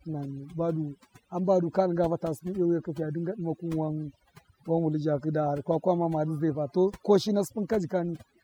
tunaniyu, fa kwe ta sṫpṫne wiya kani fa da dahafu su ndṫ wan multi zhakṫ, da kwakwa ma madṫ zaifa to ṫshashṫ na kurṫn ka jika,